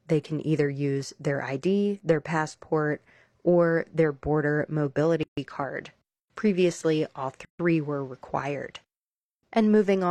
They can either use their ID, their passport, or their border mobility card. Previously, all three were required. And moving